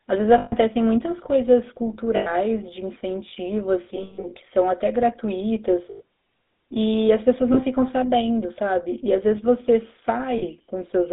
às vezes acontecem muitas coisas culturais de incentivo, assim, que são até gratuitas, e as pessoas não ficam sabendo, sabe? E às vezes você sai com seus